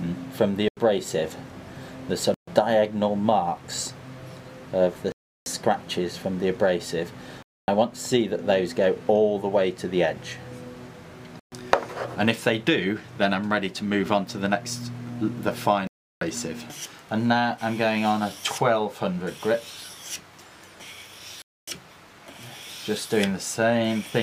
pattern from the abrasive, the sort of diagonal marks of the, scratches from the abrasive I want to see that those go all the way to the edge and if they do then I'm ready to move on to the next the finer abrasive. And now I'm going on a 1200 grit. Just doing the same thing